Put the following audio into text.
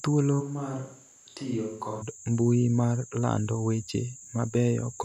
thuolo mar tiyo kod mbui mar lando weche mabeyo